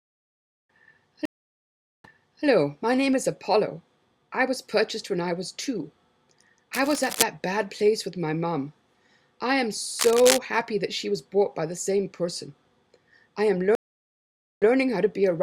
Hello, my name is Apollo. I was purchased when I was two. I was at that bad place with my mum. I am so happy that she was bought by the same person. I am learning how to be a